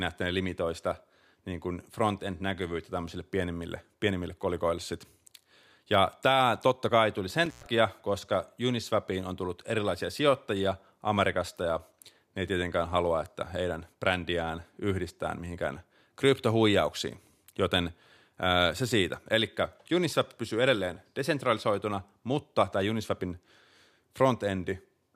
että ne limitoi sitä niin kuin front-end-näkyvyyttä tämmöisille pienemmille, pienemmille kolikoille sit. Ja tämä totta kai tuli sen takia, koska Uniswapiin on tullut erilaisia sijoittajia Amerikasta ja ne niin ei tietenkään halua, että heidän brändiään yhdistään mihinkään kryptohuijauksiin, joten äh, se siitä. Eli Uniswap pysyy edelleen desentralisoituna, mutta tämä Uniswapin frontendi